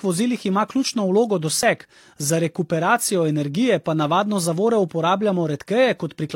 vozilih ima ključno vlogo doseg, za rekuperacijo energije pa navadno zavore uporabljamo redkeje kot pri